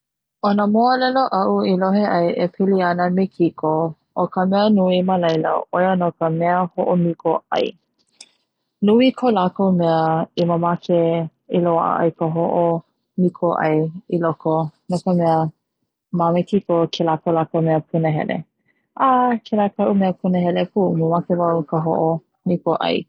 'O na mo'olelo a'u i lohe ai e pili ana mekiko o ka mea nui ma laila 'oia no ka mea ho'omiko 'ai nui ko lakou mea i mamake i loa'a ai ho'omiko 'ai i loko no ka mea ma mekiko ko lakou mea punahele a kela ko'u mea punahele pu mamake wau ka ho'omiko 'ai.